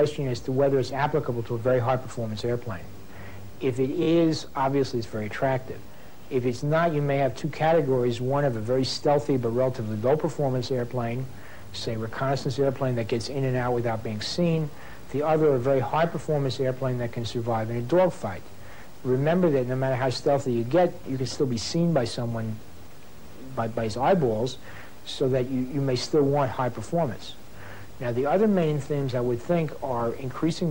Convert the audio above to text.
question as to whether it's applicable to a very high-performance airplane. If it is, obviously it's very attractive. If it's not, you may have two categories, one of a very stealthy but relatively low-performance airplane, say reconnaissance airplane that gets in and out without being seen, the other a very high-performance airplane that can survive in a dogfight. Remember that no matter how stealthy you get, you can still be seen by someone by, by his eyeballs so that you, you may still want high performance. Now, the other main themes I would think are increasing